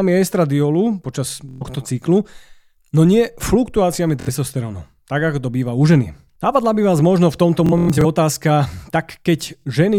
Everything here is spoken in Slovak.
estradiolu počas tohto cyklu, no nie fluktuáciami testosterónu, tak ako to býva u ženy. Napadla by vás možno v tomto momente otázka, tak keď ženy